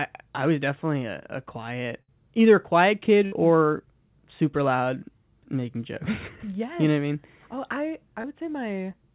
I was definitely a, a quiet, either a quiet kid or super loud, making jokes. Yes, you know what I mean. Oh, I I would say my